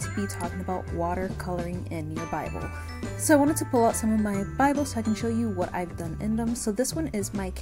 to be talking about watercoloring in your Bible. So I wanted to pull out some of my Bible so I can show you what I've done in them. So this one is my